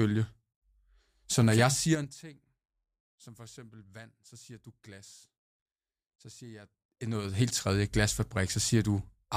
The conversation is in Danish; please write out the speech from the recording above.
Så når okay. jeg siger en ting, som for eksempel vand, så siger du glas. Så siger jeg noget helt tredje, glasfabrik, så siger du